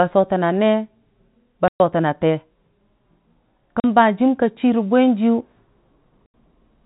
sotəna nee ba sotənna tee kən ba hanjəm ka chirə bwen jiyʊ